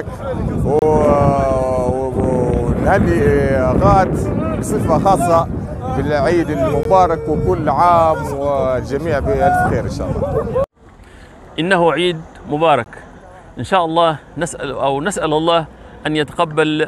ونهني آه، غاد بصفة خاصة بالعيد المبارك وكل عام والجميع بألف خير إن شاء الله إنه عيد مبارك إن شاء الله نسأل أو نسأل الله أن يتقبل